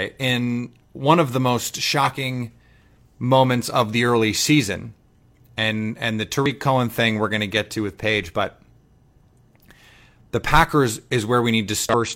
in one of the most shocking moments of the early season. And and the Tarik Cohen thing we're going to get to with Paige, but the Packers is where we need to start first